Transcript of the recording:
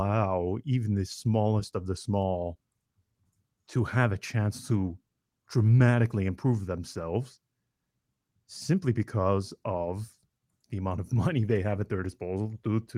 allow even the smallest of the small to have a chance to dramatically improve themselves simply because of the amount of money they have at their disposal due